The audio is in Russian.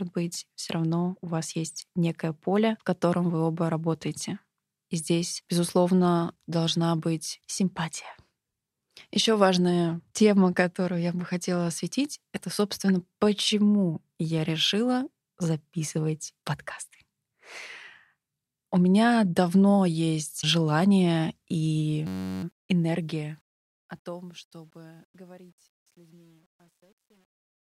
быть, все равно у вас есть некое поле, в котором вы оба работаете. И здесь, безусловно, должна быть симпатия. Еще важная тема, которую я бы хотела осветить, это, собственно, почему я решила записывать подкасты. У меня давно есть желание и энергия о том, чтобы говорить с людьми о сексе,